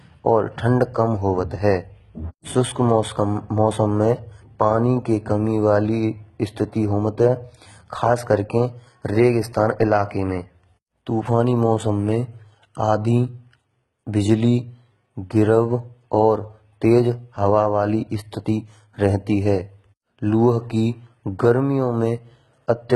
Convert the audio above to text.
और ठंड कम होत हैं। शुष्क मौसम में पानी के कमी वाली स्थिति होत हैं। खासकर के रेगिस्तान इलाके में। तूफानी मौसम में आंधी बिजली गरफ और तेज हवा वाले स्थिति रहती हैं। लो की गर्मियों में अत्यधिक